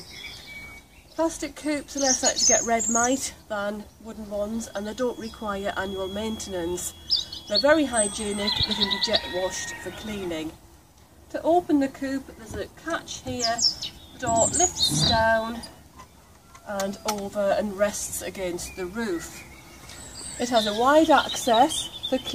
Plastic coops are less likely to get red mite than wooden ones and they don't require annual maintenance. They're very hygienic, they can be jet washed for cleaning. To open the coop there's a catch here, the door lifts down and over and rests against the roof. It has a wide access for